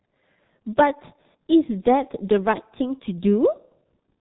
but is that the right thing to do